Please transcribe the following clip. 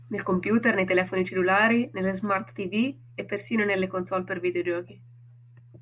Nel computer, nei telefoni cellulari, nelle smart TV e persino nelle console per videogiochi.